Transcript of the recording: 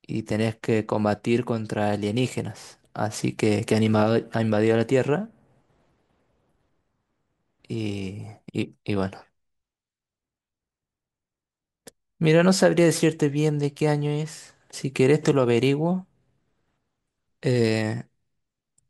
y tenés que combatir contra alienígenas, así que, que han invadido, han invadido la Tierra y, y, y bueno. Mira, no sabría decirte bien de qué año es, si querés te lo averiguo. Eh,